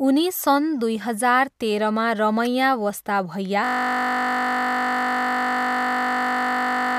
उनी सन् दुई हजार तेह्रमा रमैया वस्ताभैया